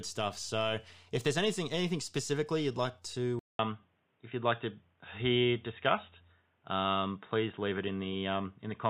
stuff. So, if there's anything anything specifically you'd like to um, if you'd like to hear discussed, um, please leave it in the in the comments